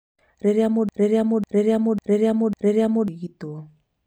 Rĩrĩa mũndũ kũrigitwo